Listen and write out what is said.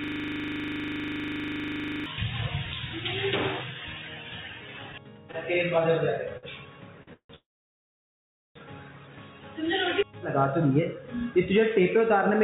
तेज वाले हो लगा तो ये तुझे टेपे उतारने में